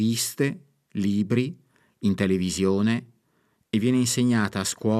riviste, libri, in televisione e viene insegnata a scuola,